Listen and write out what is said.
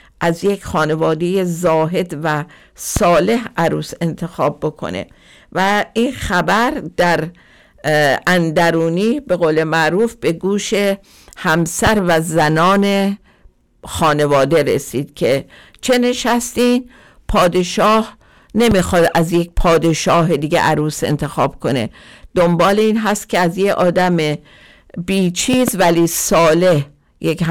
از یک خانواده زاهد و صالح عروس انتخاب بکنه و این خبر در اندرونی به قول معروف به گوش همسر و زنان خانواده رسید که چه نشستین پادشاه نمیخواد از یک پادشاه دیگه عروس انتخاب کنه دنبال این هست که از یه آدم بیچیز ولی صالح یک